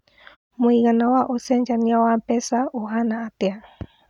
mũigana wa ũcenjanĩa wa mbeca ũhana atĩa